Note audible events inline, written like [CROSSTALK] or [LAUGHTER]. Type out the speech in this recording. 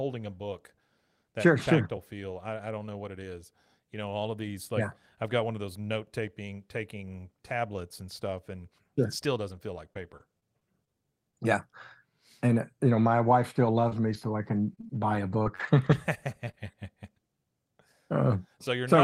holding a book, that sure, tactile sure. feel. I, I don't know what it is you know all of these like yeah. i've got one of those note taping taking tablets and stuff and it still doesn't feel like paper yeah and you know my wife still loves me so i can buy a book [LAUGHS] So your so